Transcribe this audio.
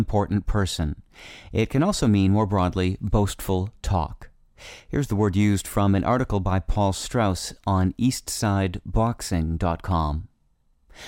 self-important person. It can also mean, more broadly, boastful talk. Here's the word used from an article by Paul Strauss on eastsideboxing.com.